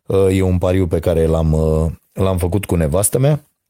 Uh, e un pariu pe care l-am, l-am făcut cu nevastă mea